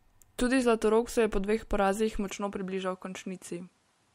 Tudi Zlatorog se je po dveh porazih močno približal končnici.